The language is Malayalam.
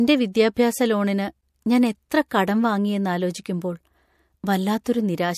എന്‍റെ വിദ്യാഭ്യാസ ലോണിനു ഞാൻ എത്ര കടം വാങ്ങിയെന്നാലോചിക്കുമ്പോള്‍ വല്ലാത്തൊരു നിരാശ.